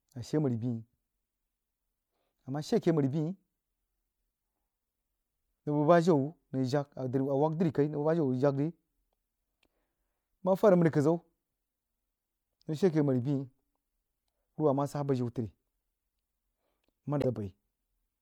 a she a mər- byi a mah she ake məri- byi nəng bəg bajau wuh nəng jaj a whag drí nəng bəg bajau wuh jaj ri mah fed rig mərikədzau nəng rig shai ake məri byi whruwwaa mah sah bujiu tri nmah zəg bəg